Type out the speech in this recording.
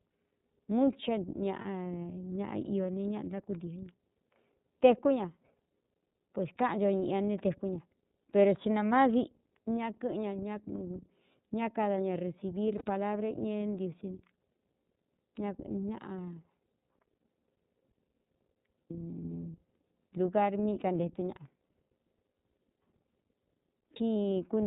mu chá ñaa ñaꞌa iō ne ñaꞌa ntákuntiēe ña tekú ña pues káꞌan ncho ñiꞌi ña ne tekú ña pero si nā má ña kɨꞌɨn ña á ñá kada ña resīvir palabra ña é ntiusí ne ñ lugar míꞌi kante tu ñaꞌa cí